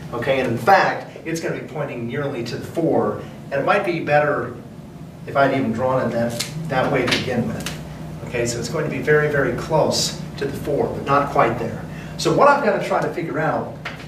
Okay, and in fact, it's going to be pointing nearly to the 4, and it might be better if I'd even drawn it that, that way to begin with. Okay, so it's going to be very, very close to the four, but not quite there. So what I've got to try to figure out